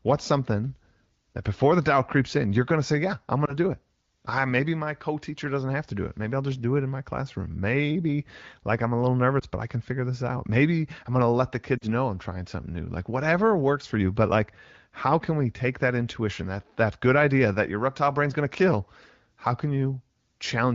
What's something that before the doubt creeps in, you're going to say, yeah, I'm going to do it. I maybe my co-teacher doesn't have to do it. Maybe I'll just do it in my classroom. Maybe like I'm a little nervous, but I can figure this out. Maybe I'm going to let the kids know I'm trying something new. Like whatever works for you, but like how can we take that intuition, that that good idea that your reptile brain's going to kill? How can you challenge